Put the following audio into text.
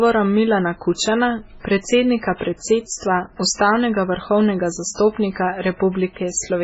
govorom Milana Kučana, predsednika predsedstva, ustavnega vrhovnega zastopnika Republike